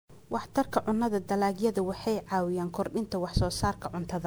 Waxtarka Cunnada Dalagyadu waxay caawiyaan kordhinta wax soo saarka cuntada.